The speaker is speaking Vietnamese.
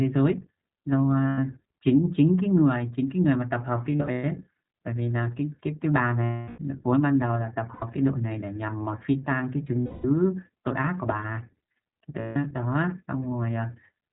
thế giới do ờ, chính chính cái người chính cái người mà tập hợp cái đội đấy bởi vì là cái cái cái bà này vốn ban đầu là tập hợp cái đội này để nhằm mà phi tang cái chứng cứ tội ác của bà tội ác đó xong rồi à,